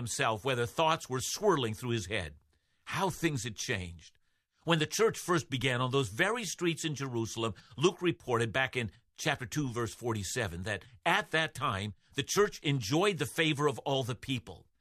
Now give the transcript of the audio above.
himself whether thoughts were swirling through his head. How things had changed. When the church first began on those very streets in Jerusalem, Luke reported back in chapter 2, verse 47, that at that time the church enjoyed the favor of all the people.